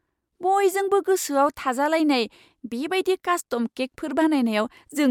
बयजोंबो गोसोआव थाजालायनाय बे बायदि कास्टम केकफोर बानायनायाव जों